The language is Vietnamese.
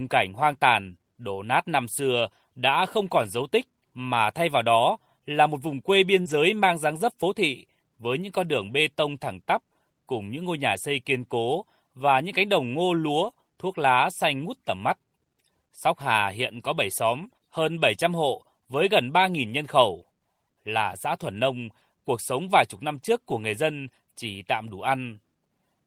cảnh hoang tàn, đổ nát năm xưa đã không còn dấu tích mà thay vào đó là một vùng quê biên giới mang dáng dấp phố thị với những con đường bê tông thẳng tắp cùng những ngôi nhà xây kiên cố và những cánh đồng ngô lúa, thuốc lá xanh ngút tầm mắt. Sóc Hà hiện có 7 xóm, hơn 700 hộ với gần 3.000 nhân khẩu. Là xã thuần nông, cuộc sống vài chục năm trước của người dân chỉ tạm đủ ăn.